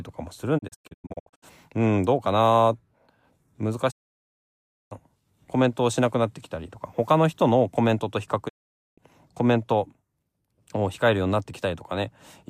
とかもするんですけれども、うん、どうかな難んコメントをしなくなってきたりとか、他の人のコメントと比較コメントを控えるようになってきたりとかね、い